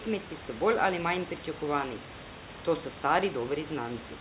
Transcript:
Tekmeci so bolj ali manj pričakovani: "To so stari dobri znanci.